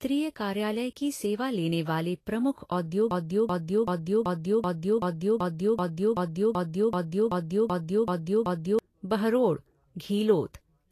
कार्यालय की सेवा लेने वाले प्रमुख औद्योगिक बहरोड़, घीलोत,